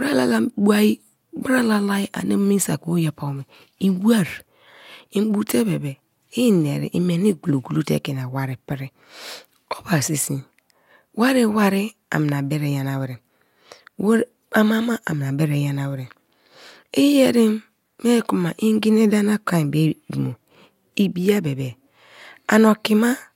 bra la la bua bra lala ani me saki me oyiapu awome ibua ibute bebe ina ere i meni gulu-gulu te ke in wari pri opasisi wari wari ana bre nyana wer ama-ma ana bre nyana wer i erem mie kuma ngi na i da na kon be dumo i bi a bebe aniokima